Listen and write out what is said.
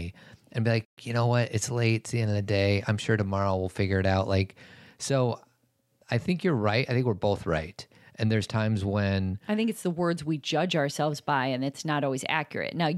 me? and be like, you know what? It's late. It's the end of the day. I'm sure tomorrow we'll figure it out. Like, so I think you're right. I think we're both right. And there's times when I think it's the words we judge ourselves by, and it's not always accurate. Now,